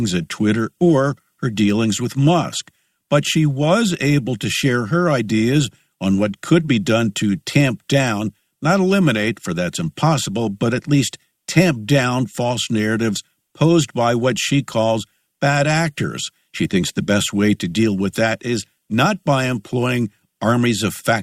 at Twitter or her dealings with Musk but she was able to share her ideas on what could be done to tamp down, not eliminate, for that's impossible, but at least tamp down false narratives posed by what she calls bad actors. She thinks the best way to deal with that is not by employing armies of fact